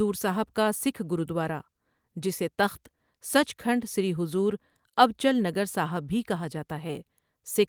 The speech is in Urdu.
صاحب کا سکھ گرودوارہ، جسے تخت سچکھنڈ سری حضور ابچل نگر صاحب بھی کہا جاتا ہے، سکھ